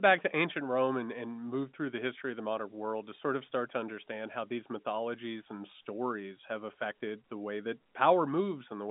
back to ancient Rome and, and moved through the history of the modern world to sort of start to understand how these mythologies and stories have affected the way that power moves and the